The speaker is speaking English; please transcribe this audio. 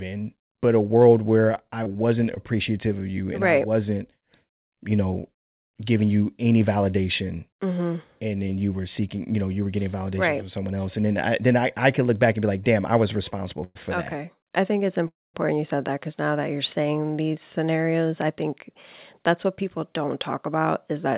in, but a world where I wasn't appreciative of you and right. I wasn't, you know, giving you any validation. Mm-hmm. And then you were seeking, you know, you were getting validation right. from someone else. And then I, then I, I could look back and be like, damn, I was responsible for that. Okay. I think it's important you said that because now that you're saying these scenarios, I think that's what people don't talk about is that